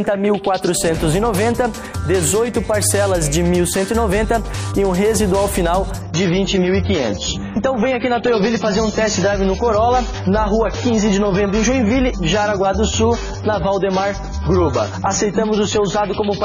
60.490, 18 parcelas de 1.190 e um residual final de 20.500. Então vem aqui na Toyoville fazer um test drive no Corolla, na rua 15 de novembro em Joinville, Jaraguá do Sul, na Valdemar Gruba. Aceitamos o seu usado como